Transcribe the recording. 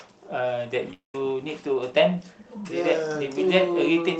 uh that you need to attend did that did will that irritates